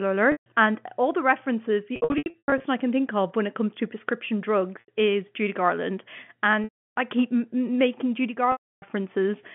alert, and all the references, the only person I can think of when it comes to prescription drugs is Judy Garland. And I keep m- making Judy Garland references,